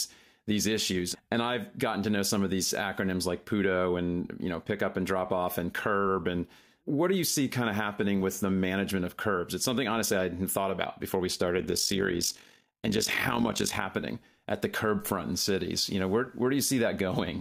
these issues. And I've gotten to know some of these acronyms like PUDO and, you know, pick up and drop off and curb. And what do you see kind of happening with the management of curbs? It's something honestly I hadn't thought about before we started this series and just how much is happening at the curb front in cities. You know, where, where do you see that going?